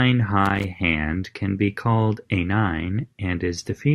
nine-high hand can be called "a nine", and is defeated